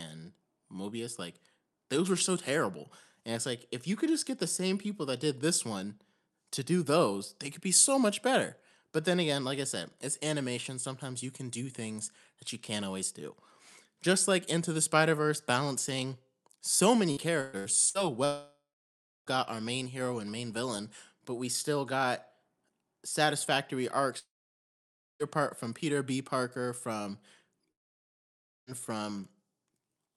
and Morbius like those were so terrible. And it's like if you could just get the same people that did this one to do those, they could be so much better. But then again, like I said, it's animation. Sometimes you can do things that you can't always do. Just like Into the Spider Verse, balancing so many characters so well, got our main hero and main villain, but we still got satisfactory arcs Part from Peter B. Parker, from from